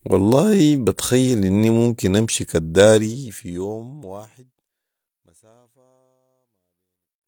والله بتخيل اني ممكن امشي كداري في يوم واحد مسافه مابين